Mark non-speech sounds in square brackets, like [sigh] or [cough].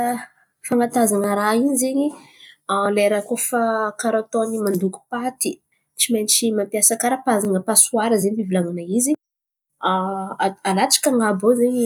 fan̈atazan̈a raha iny zen̈y [hesitation] lera koa fa karà ataony mandoky paty, tsy maintsy mampiasa karà pazan̈a pasoara zen̈y fivolan̈ana izy. [hesitation] Alatsaka an̈abo iô zen̈y